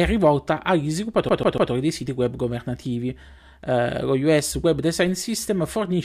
rivolta agli sviluppatori dei siti web governativi. Eh, lo US Web Design System fornisce